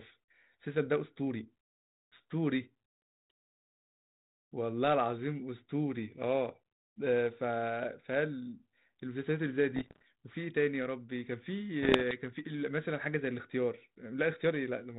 المسلسل ده اسطوري اسطوري والله العظيم اسطوري اه آه، ف فال المسلسلات اللي زي دي وفي إيه تاني يا ربي كان في كان في مثلا حاجه زي الاختيار لا اختياري لا لا